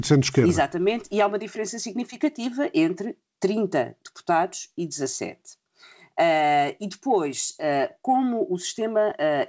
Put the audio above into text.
centro-esquerda. Exatamente, e há uma diferença significativa entre 30 deputados e 17. Uh, e depois, uh, como o sistema uh,